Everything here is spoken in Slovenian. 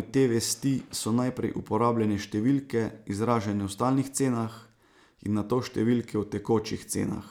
te vesti so najprej uporabljene številke, izražene v stalnih cenah, in nato številke v tekočih cenah.